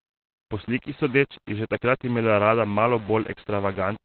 Po sliki sodeč, je že takrat imela rada malo bolj ekstravagantna